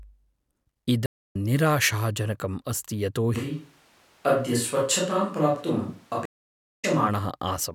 इदं निराशाजनकम् अस्ति यतोहि अद्य स्वच्छतां प्राप्तुं अपेक्षमाणः आसम्।